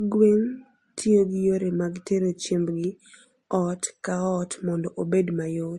gwen tiyo gi yore mag tero chiembgi ot ka ot mondo obed mayot.